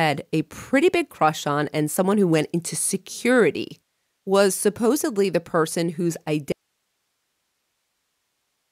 had a pretty big crush on and someone who went into security, was supposedly the person whose identity